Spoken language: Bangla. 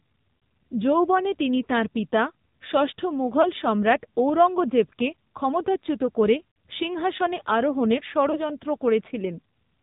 যৌবনে তিনি তাঁর পিতা, ষষ্ঠ মুঘল সম্রাট ঔরঙ্গজেবকে ক্ষমতাচ্যুত করে সিংহাসনে আরোহণের ষড়যন্ত্র করেছিলেন।